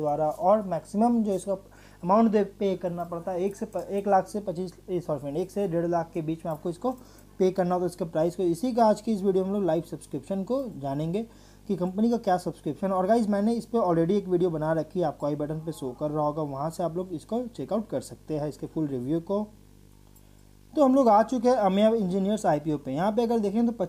द्वारा और मैक्सिमम जो इसका अमाउंट दे पे करना पड़ता है एक से एक लाख से पच्चीस सॉरी फ्रेंड एक से डेढ़ लाख के बीच में आपको इसको पे करना होता है इसके प्राइस को इसी का आज की इस वीडियो में लोग लाइव सब्सक्रिप्शन को जानेंगे कि कंपनी का क्या सब्सक्रिप्शन और गाइज मैंने इस पर ऑलरेडी एक वीडियो बना रखी है आपको आई बटन पर शो कर रहा होगा वहाँ से आप लोग इसको चेकआउट कर सकते हैं इसके फुल रिव्यू को तो हम लोग आ चुके हैं अमेव इंजीनियर्स आईपीओ पे यहाँ पे अगर देखें तो